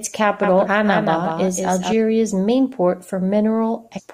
capital, Annaba is Algeria's main port for mineral